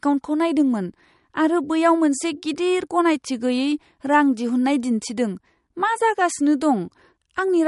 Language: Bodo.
एकाउन्टखौ नायदोंमोन आरो बैयाव मोनसे गिदिर, गनायथि गैयै रां दिहुननाय दिनथिदों। मा जागासिनो दं? आंनि